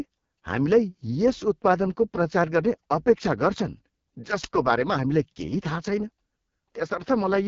हामीलाई यस उत्पादनको प्रचार गर्ने अपेक्षा गर्छन् जसको बारेमा हामीलाई केही थाहा छैन त्यसर्थ मलाई